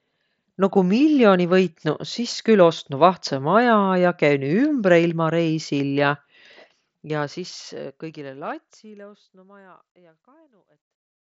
No ku miil'oni võitnuq, sis külh ostnuq vahtsõ maja ja käünüq ümbreilmareisil ja. Ja sis kõigilõ latsilõ ostnuq majaq ja kaenuq, et